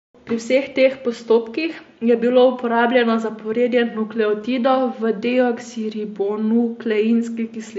Pri vseh teh postopkih je bilo uporabljeno zaporedje nukleotidov v deoksiribonukleinski